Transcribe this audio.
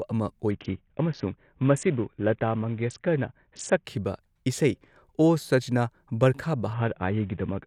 ꯑꯃ ꯑꯣꯏꯈꯤ ꯑꯃꯁꯨꯡ ꯃꯁꯤꯕꯨ ꯂꯇꯥ ꯃꯪꯒꯦꯁꯀꯔꯅ ꯁꯛꯈꯤꯕ ꯏꯁꯩ ꯑꯣ ꯁꯥꯖꯅ ꯕꯔꯈꯥ ꯕꯍꯔ ꯑꯥꯏ ꯒꯤꯗꯃꯛ